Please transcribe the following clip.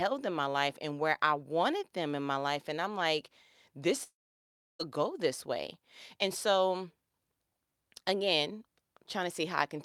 held in my life and where I wanted them in my life and I'm like this to go this way. And so again, trying to see how I can